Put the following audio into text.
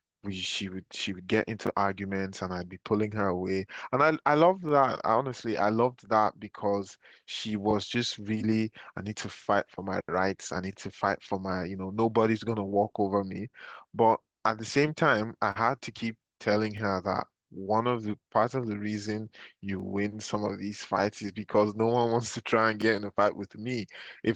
we she would she would get into arguments and I'd be pulling her away. And I I loved that. I honestly I loved that because she was just really I need to fight for my rights. I need to fight for my, you know, nobody's gonna walk over me. But at the same time, I had to keep telling her that one of the part of the reason you win some of these fights is because no one wants to try and get in a fight with me. If